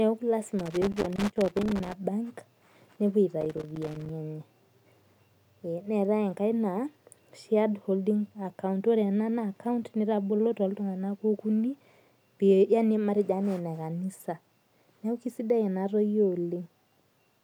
neeku lasima pepuo ninche openy ina bank, nepuo aitayu ropiyiani enye. Neetae enkae naa shared holding account. Ore ena naa akaunt nitabolo toltung'anak okuni, pe yani matejo ene kanisa. Neeku kisidai enatoki oleng.